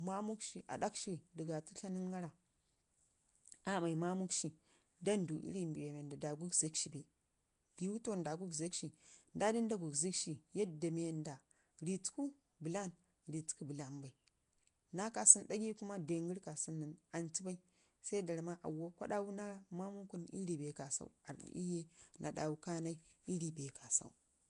mamakshi dandu ii rii wanda nda gugzek shi bee, biiwu tawan nda gagzəkshi ndani nda gugzəkshi yadda bee wanda bitku bəlan bitku bəlam bai naa ka sunu ɗagai kuma dengəri kasau nən ancu bai sai da ramma aaawo kwa ɗawu na mamukun ii rii bee kasau aarɗa ii miyau naa dawa kanai ii rii bee kasau.